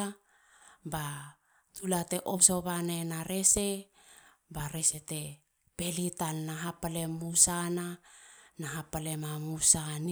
ba tula te oso baneiena rese. ba rese te peli talana. haapale musana na hapale ma musa